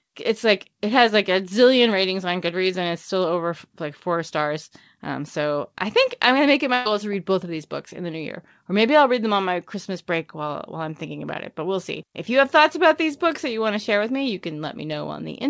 It's like, it has like a zillion ratings on Goodreads and it's still over like four stars. Um, so I think I'm gonna make it my goal to read both of these books in the new year, or maybe I'll read them on my Christmas break while while I'm thinking about it. But we'll see. If you have thoughts about these books that you want to share with me, you can let me know on the